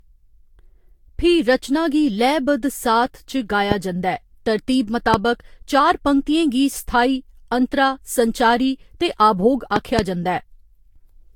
फ्ही रचना गी लयबद्ध साथ च गाया जंदा ऐ, तरतीब मताबक चार पंक्तियें गी स्थाई, अंतरा, संचारी ते आभोग आखेआ जंदा ऐ।